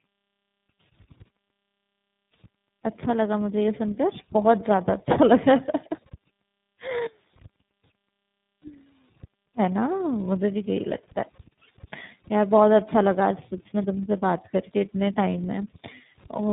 अच्छा लगा मुझे ये सुनकर बहुत ज्यादा अच्छा लगा है ना मुझे भी यही लगता है यार बहुत अच्छा लगा आज सच में तुमसे बात करके इतने टाइम में